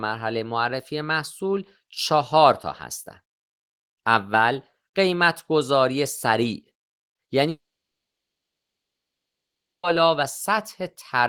مرحله معرفی محصول چهار تا هستند. اول قیمت گذاری سریع یعنی بالا و سطح